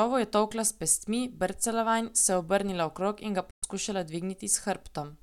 je tolkla s pestmi, brcala vanj, se obrnila okrog in ga poskušala dvigniti s hrbtom.